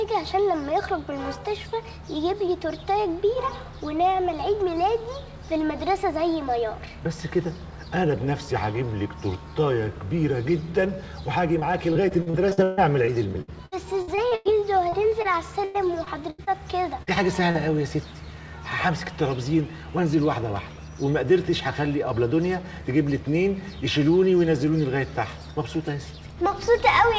عشان لما يخرج من المستشفى يجيب لي تورتايه كبيره ونعمل عيد ميلادي في المدرسه زي ما يار بس كده انا بنفسي هجيب لك تورتايه كبيره جدا وهاجي معاكي لغايه المدرسه ونعمل عيد الميلاد بس هتنزل على السلم وحضرتك كده دي حاجه سهله قوي يا ستي همسك الترابزين وانزل واحده واحده وما قدرتش هخلي دنيا تجيب لي اتنين يشيلوني وينزلوني لغايه تحت مبسوطه يا ستي مبسوطه قوي